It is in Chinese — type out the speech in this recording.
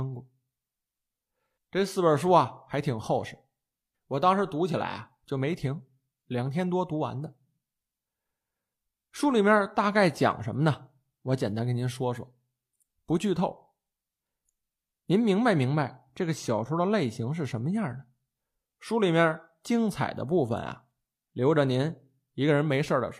生过。这四本书啊，还挺厚实。我当时读起来啊，就没停，两天多读完的。书里面大概讲什么呢？我简单跟您说说，不剧透。您明白明白这个小说的类型是什么样的？书里面精彩的部分啊，留着您一个人没事的时